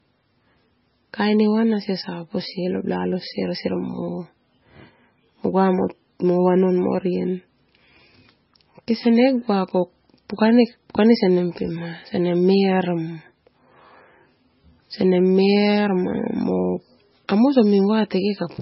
kain neva ana sesa posie lo blalo sier mo gua mo vanon morien. Kesene gua pukani sene pi ma sene mer ma mo amo so ming vate ke kapuru